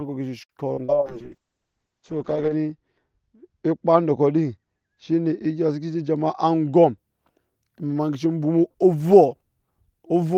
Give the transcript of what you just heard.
awaa enje soka gani ekpaa endɔkɔ din, shine egya se ke sii gama